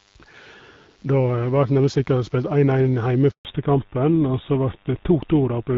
Da vart det nemlig slik at de spilte én én hjemme første kampen, og så vart det to to, da, på